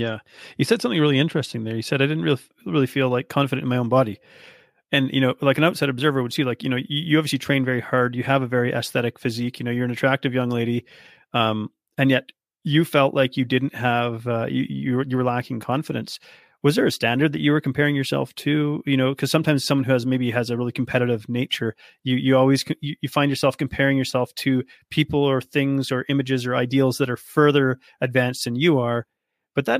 yeah. You said something really interesting there. You said I didn't really really feel like confident in my own body. And you know, like an outside observer would see, like you know, you, you obviously train very hard. You have a very aesthetic physique. You know, you're an attractive young lady, um, and yet you felt like you didn't have uh, you, you you were lacking confidence. Was there a standard that you were comparing yourself to? You know, because sometimes someone who has maybe has a really competitive nature, you you always you, you find yourself comparing yourself to people or things or images or ideals that are further advanced than you are but that